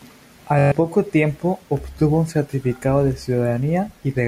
Al poco tiempo obtuvo un certificado de ciudadanía y